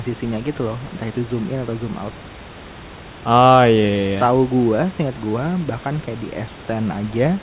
transisinya gitu loh entah itu zoom in atau zoom out Oh iya. yeah. Iya, iya. Tahu gua, seingat gua bahkan kayak di S10 aja